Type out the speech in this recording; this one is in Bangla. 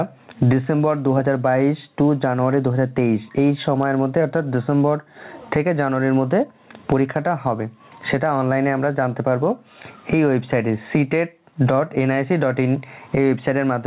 ডিসেম্বর দু টু জানুয়ারি দু এই সময়ের মধ্যে অর্থাৎ ডিসেম্বর থেকে জানুয়ারির মধ্যে পরীক্ষাটা হবে সেটা অনলাইনে আমরা জানতে পারবো এই ওয়েবসাইটে CTET dot NIC dot in এই ওয়েবসাইটের মাধ্যমে